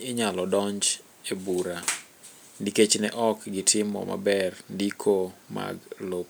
inyalo donj e bura nikech ne ok gitimo maber ndiko mag lope